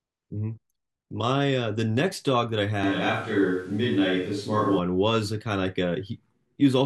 hmm My uh, the next dog that I had after midnight, the smart one, was a kind of like a he, he was